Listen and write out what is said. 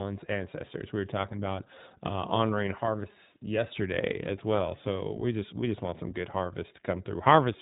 one's ancestors. We were talking about uh, honoring harvests yesterday as well, so we just we just want some good harvest to come through. Harvest